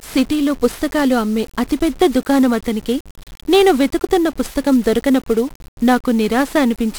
సిటీలో పుస్తకాలు అమ్మే అతిపెద్ద దుకాణం అతనికే నేను వెతుకుతున్న పుస్తకం దొరకనప్పుడు నాకు నిరాశ అనిపించింది.